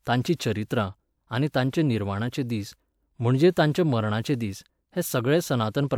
तांचीं चरित्रां आनी तांचे निर्वाणाचे दीस, म्हणजे तांच्या मरणाचे दीस, हें सगळें सनातन